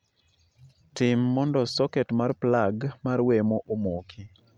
Tim mondo soket mar plag mar wemo omoki